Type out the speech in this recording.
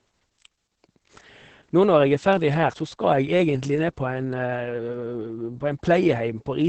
Nå når jeg er ferdig her, så skal jeg egentlig ned på en på en pleieheim på